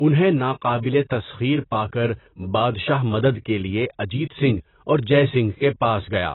انہیں 'ناقابل تسخیر' پا کر بادشاہ مدد کے لیے اجیت سنگھ اور جَے سنگھ کے پاس گیا۔